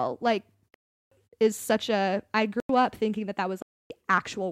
Like is such a I grew up thinking that that was actual